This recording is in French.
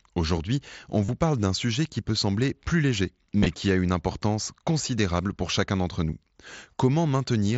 Aujourd'hui, on vous parle d'un sujet qui peut sembler plus léger, mais qui a une importance considérable pour chacun d'entre nous. Comment maintenir